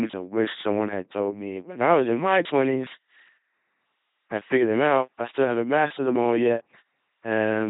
I wish someone had told me when I was in my 20s. I figured them out. I still haven't mastered them all yet. Um,